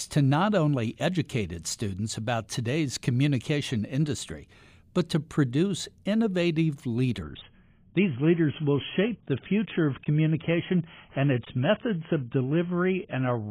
to not only educate its students about today's communication industry, but to produce innovative leaders. These leaders will shape the future of communication and its methods of delivery in a